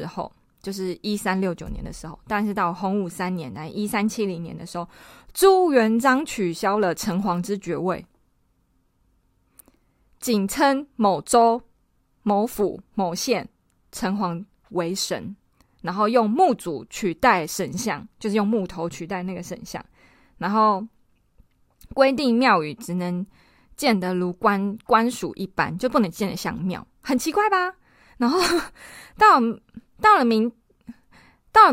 候，就是一三六九年的时候，但是到洪武三年，来一三七零年的时候，朱元璋取消了城隍之爵位，仅称某州、某府、某县城隍为神，然后用木主取代神像，就是用木头取代那个神像，然后规定庙宇只能。建得如官官署一般，就不能建得像庙，很奇怪吧？然后 到到了明，到了